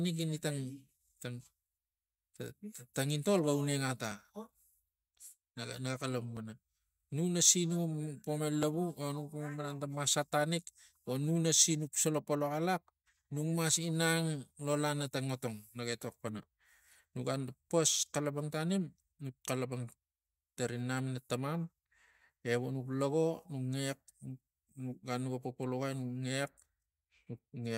ini tang tang tang tangintol ga uneng ata naga naga xalpang pana nu nasi au ga po me lavu vo nuga po malan tana masat tanik vo nasi nuk sala polox alax nukmas inang lo lana tang otong nak etok pana nuk gan nuk pas xalapang tanim nuk xalapang tari nam e tamam e vonu lago nuk ngiax nuk gan ina nuga popo laugai nuk ngaix nuk ngias